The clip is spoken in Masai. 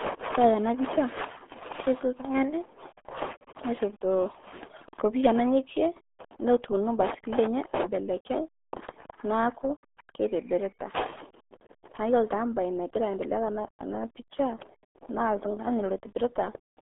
Kore tena picha ketii oltung'ani loishopito enkopiya nanyokie, netuuno embaisikeli enye aibelekeny' naaku keitibirita, naah iyolo taa imbae nagira aendelea tena tena picha naah iltung'ani loitobirita